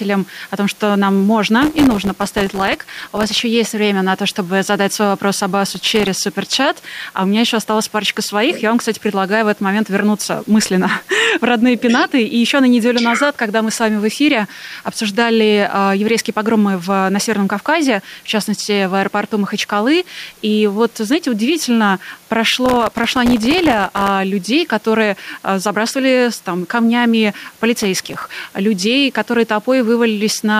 о том, что нам можно и нужно поставить лайк. У вас еще есть время на то, чтобы задать свой вопрос Абасу через суперчат. А у меня еще осталась парочка своих. Я вам, кстати, предлагаю в этот момент вернуться мысленно в родные пенаты. И еще на неделю назад, когда мы с вами в эфире обсуждали э, еврейские погромы в, на Северном Кавказе, в частности, в аэропорту Махачкалы. И вот, знаете, удивительно, прошло, прошла неделя а людей, которые а, забрасывали там, камнями полицейских, людей, которые топой вывалились